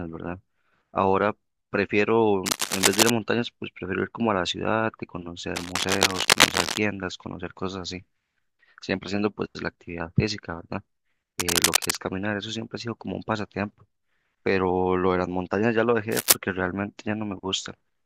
¿verdad? Ahora prefiero, en vez de ir a montañas, pues prefiero ir como a la ciudad y conocer museos, conocer tiendas, conocer cosas así, siempre haciendo pues la actividad física, ¿verdad? Eh, lo que es caminar, eso siempre ha sido como un pasatiempo, pero lo de las montañas ya lo dejé porque realmente ya no me gusta.